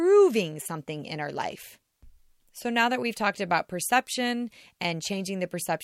improving something in our life. So, now that we've talked about perception and changing the perception